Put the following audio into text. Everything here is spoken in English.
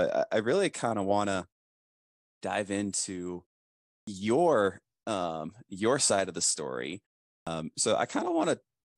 I, I really kind of want to dive into your um, your side of the story um, so i kind of want to